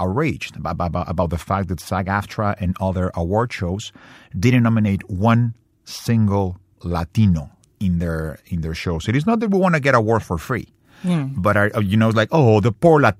outraged about, about, about the fact that SAG-AFTRA and other award shows didn't nominate one single Latino in their in their shows. It is not that we want to get award for free. Hmm. but are you know like oh the poor